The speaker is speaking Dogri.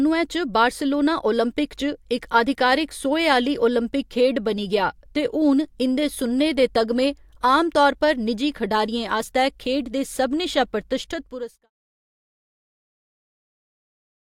बानुए च बार्सिलोना ओलंपिक च इक आधिकारिक सोहे आह्‌ली ओलंपिक खेढ बनी गेआ ते हून इं'दे सुन्ने दे तगमे आम तौर पर निजी खढारियें आस्तै खेढ दे सभनें शा प्रतिश्ठत पुरस्कारें दे रूपै च दर तैऽ करदे न।